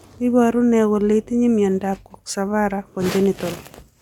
Iporu ne kole itinye miondap Coxa vara, congenital?